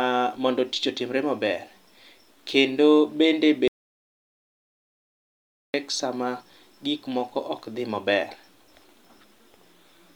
mondo tich otimre maber. Kendo bende pek sama gik moko ok dhi maber.